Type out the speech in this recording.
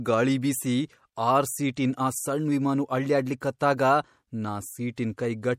ಗಾಳಿ ಬೀಸಿ ಆರ್ ಸೀಟಿನ್ ಆ ಸಣ್ ವಿಮಾನು ಅಳ್ಯಾಡ್ಲಿಕತ್ತಾಗ ನಾ ಸೀಟಿನ್ ಕೈ